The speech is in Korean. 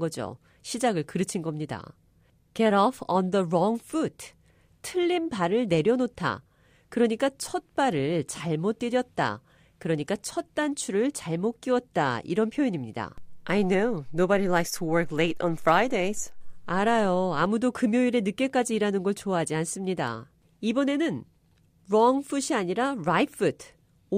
거죠. 시작을 그르친 겁니다. Get off on the wrong foot. 틀린 발을 내려놓다. 그러니까 첫 발을 잘못 디뎠다. 그러니까 첫 단추를 잘못 끼웠다. 이런 표현입니다. I know nobody likes to work late on Fridays. 알아요. 아무도 금요일에 늦게까지 일하는 걸 좋아하지 않습니다. 이번에는 wrong foot이 아니라 right foot.